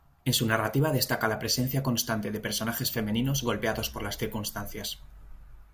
En su narrativa destaca la presencia constante de personajes femeninos golpeados por las circunstancias.